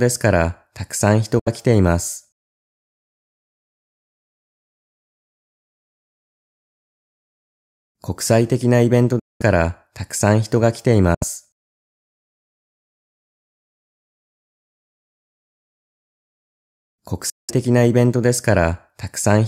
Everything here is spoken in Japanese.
ですから、たくさん人が来ています。国際的なイベントから、たくさん人が来ています。国的なイベントですから、たくさん